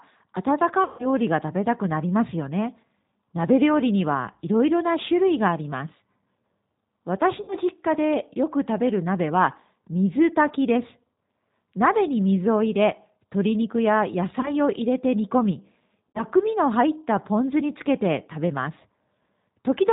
温か料理が食べたくなりますよね。鍋料理にはいろいろな種類があります。私実家でよく食べる鍋は水炊きです。鍋に水を入れ、鶏肉や野菜を入れて煮込み、薬味の入ったポン酢につけて食べます。時々